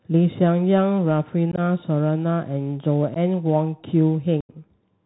Lee Hsien Yang Rufino Soliano and Joanna Wong Quee Heng